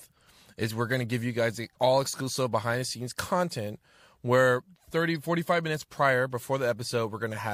is we're going to give you guys all exclusive behind the scenes content where 30 45 minutes prior before the episode we're going to